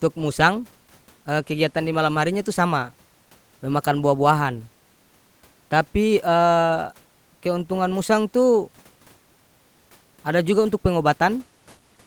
untuk musang kegiatan di malam harinya tu sama memakan buah-buahan tapi keuntungan musang tu ada juga untuk pengobatan